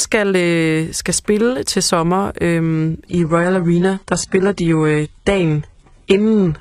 skal, øh, skal spille til sommer øh, i Royal Arena, der spiller de jo øh, dagen inden,